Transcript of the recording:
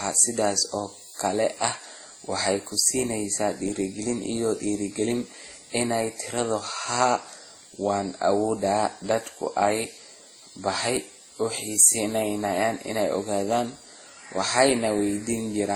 sidaas oo kale ah, waxay ku siinaysaa dhiirigelin iyo dhiirigelin inaad tiraahdo 'haa waan awoodaa! Dadku aad bay u xiisaynayeen inay ogaadaan - waxay na waydiin jireen,